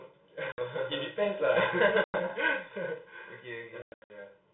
it depends lah err ya